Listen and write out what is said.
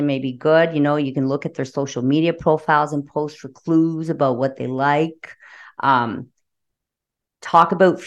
may be good. You know, you can look at their social media profiles and post for clues about what they like. Um, talk about